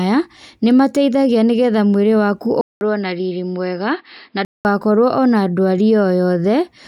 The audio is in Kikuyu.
maya, nĩmateithagia nĩgetha mwĩrĩ waku ũkorwo na riri mwega, na ndũgakorwo ona ndwari o yothe,